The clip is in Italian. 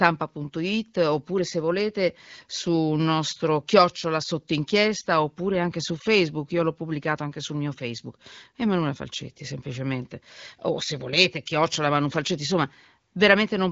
stampa.it oppure se volete sul nostro chiocciola sotto inchiesta oppure anche su Facebook, io l'ho pubblicato anche sul mio Facebook, Emanuela Falcetti semplicemente, o se volete chiocciola Manu Falcetti, insomma veramente non